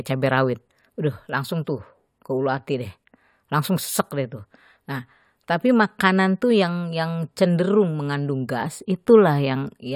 cabe rawit aduh langsung sesek deh tuh, tapi makanan tuh yang yang cenderung mengandung gas itulah yang yang